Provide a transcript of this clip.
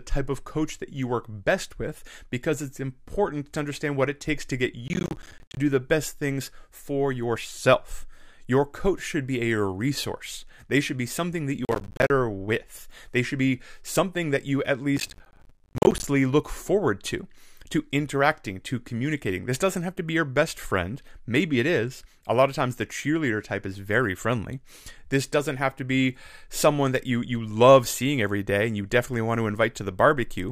type of coach that you work best with because it's important to understand what it takes to get you to do the best things for yourself. Your coach should be a resource. They should be something that you are better with. They should be something that you at least mostly look forward to, to interacting, to communicating. This doesn't have to be your best friend. Maybe it is. A lot of times the cheerleader type is very friendly. This doesn't have to be someone that you you love seeing every day and you definitely want to invite to the barbecue,